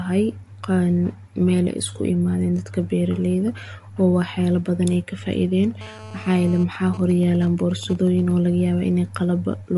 tahay mel ay iakuimaden dadka beraleyda oowaxyabo badan ay kafaideen, maxayele waxa horyala borsadoyin oo lagayawo ini qalaba